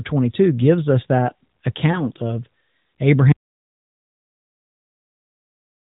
22 gives us that account of Abraham's